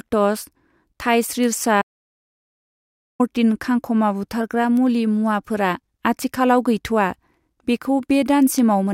फुलट'स थाइ स्रिरचहा म'र्टिन खांखमा बुथारग्रा मुलि मुवाफोरा आथिखालाव गैथ'आ, बेखौ बे दानसिमाव